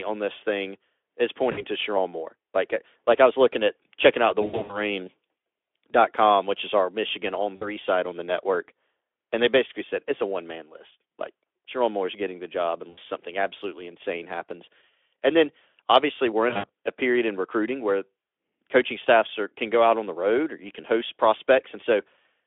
on this thing is pointing to Sherrone Moore. Like like I was looking at checking out the Wolverine. Dot com, which is our Michigan on three site on the network, and they basically said it's a one man list. Like Sherrone Moore's getting the job unless something absolutely insane happens. And then obviously we're in a, a period in recruiting where coaching staffs are, can go out on the road or you can host prospects. And so